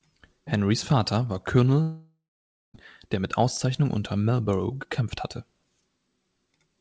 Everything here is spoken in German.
Henrys Vater war Colonel der mit Auszeichnung unter Marlborough gekämpft hatte.